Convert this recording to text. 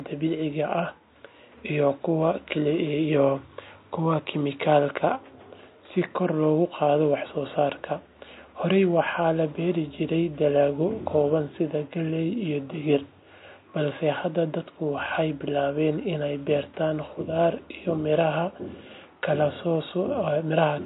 dawicika ah iyo kuwa kle chemicalka sii gor logu qado wax sosarka hore wax la barijira dalawo ku wan side galayda digir blse hada dadku waxay bilawan inay barta qudar iyo mira ah kaso so miraha